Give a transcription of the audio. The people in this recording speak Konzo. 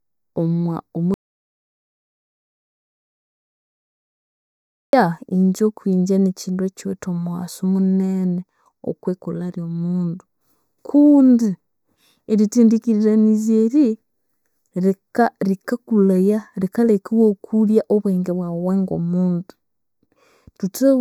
omwa omwikulha inje okwinje nikyindu ekyiwithe omughasu munene okwikulha lyomundu, kundi erithendikiriranizya eri, lika likakulhaya likaleka iwakulya obwenge bwaghu iwe ngomundu. Thuthabugha